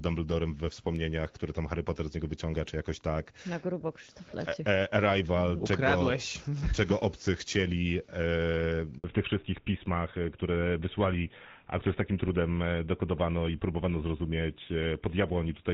Dumbledorem we wspomnieniach, które tam Harry Potter z niego wyciąga, czy jakoś tak. Na grubo Krzysztof e, leci. E, Arrival, Ukradłeś. czego, czego obcy chcieli e, w tych wszystkich pismach, e, które wysłali, a które z takim trudem e, dokodowano i próbowano zrozumieć, po diabło oni tutaj